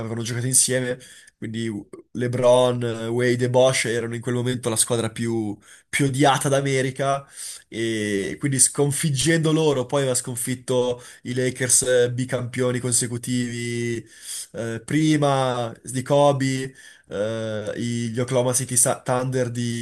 avevano giocato insieme. Quindi LeBron, Wade e Bosh erano in quel momento la squadra più, più odiata d'America e quindi sconfiggendo loro, poi aveva sconfitto i Lakers eh, bicampioni consecutivi eh, prima di Kobe, eh, i- gli Oklahoma City Sa- Thunder di